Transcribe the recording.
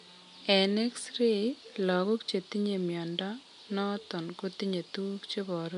en X ray, lagok chetinye mnyondo noton kotinye tuguk cheboru